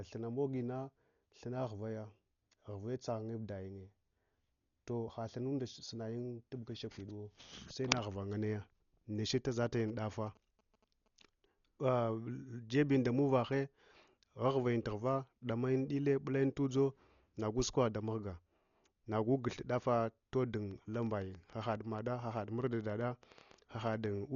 mogina thunna huvaya, hure dzahanyib dayun toh hathunnunɗa sunayinwo tubgashakwidwo sena ghuvanganayo neche tazatayen ɗafe ɗebuyenda muvahe ghurayuntu ghuro ɗamayin dile bulayin tudzo nagu sule oh damahga nagu guhthu ndafa todu lamayinghe. Ahad madda ahad murɗaɗada ahad